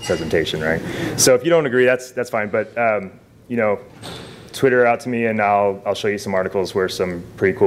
presentation, right? So if you don't agree, that's, that's fine, but, um, you know, Twitter out to me, and I'll, I'll show you some articles where some pretty cool